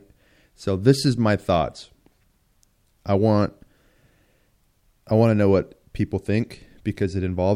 So, this is my thoughts. I want. I want to know what people think because it involves